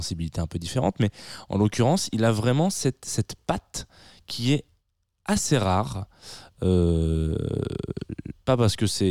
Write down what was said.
sensibilité un peu différente, mais en l'occurrence, il a vraiment cette, cette patte qui est assez rare euh, pas parce que c'est